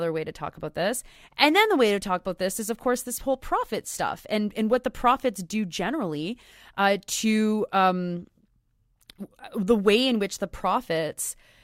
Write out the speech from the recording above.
way to talk about this. And then the way to talk about this is, of course, this whole profit stuff and, and what the profits do generally uh, to um, the way in which the profits